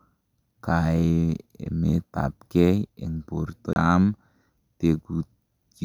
kaiemetapkei en borto kaam tekutkyik.